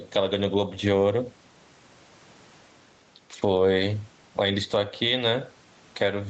que ela ganhou o Globo de Ouro. Foi. Ainda estou aqui, né? Quero